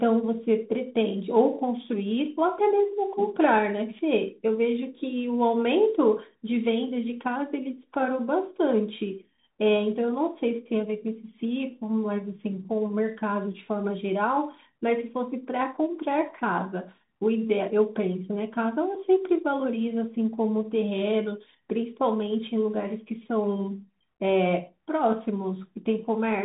você pretende ou construir ou até mesmo comprar, né, Fê? Eu vejo que o aumento de vendas de casa ele disparou bastante. É, então eu não sei se tem a ver com esse ciclo, mas assim, com o mercado de forma geral, mas se fosse para comprar casa, o ideal, eu penso, né? Casa ela sempre valoriza assim como terreno, principalmente em lugares que são é, próximos, que tem comércio,